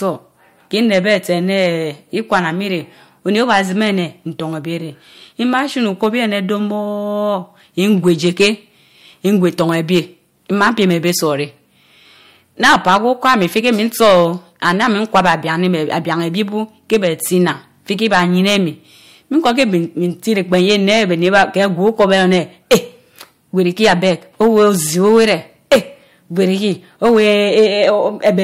tso, kin reyebeh etsi eneeh ikwana mi reh, onioba zehmi neh nto obie reh. imashin okor̍ bi éneh dormo̍rr ngwe jie keh ngwe tón ebéh nma piem ébéh tso reh. Naa apaa gwi okwa ami ifikeh mintso and naa minkwa abianimeh bi bu keh beh tsi nnan. ifi kèh iba yin emi. Min kor̍ keh mitiri ikpe yeh neh beni bà agweh ukor béh fuun aneh eeh! gweriki oweh eeeh